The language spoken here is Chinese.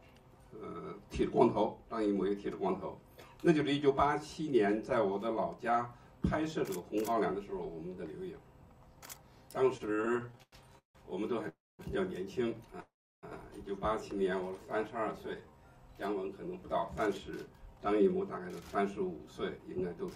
呃，剃着光头，张艺谋也剃着光头，那就是1987年在我的老家拍摄这个《红高粱》的时候我们的留影，当时我们都还比较年轻啊，1987年我是32岁。姜文可能不到三十，张艺谋大概是三十五岁，应该都